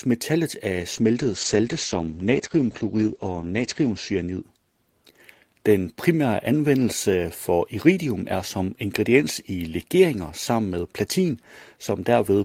metallet af smeltede salte som natriumklorid og natriumcyanid. Den primære anvendelse for iridium er som ingrediens i legeringer sammen med platin, som derved